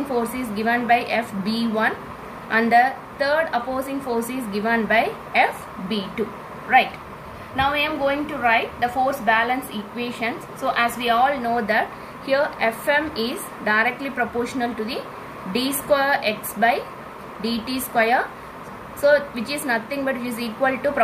force is given by Fb1 and the third opposing force is given by Fb2. Right. Now I am going to write the force balance equations. So as we all know that here Fm is directly proportional to the d square x by dt square so which is nothing but is equal to